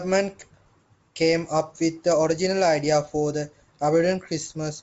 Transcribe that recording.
Chapman came up with the original idea for the Audubon Christmas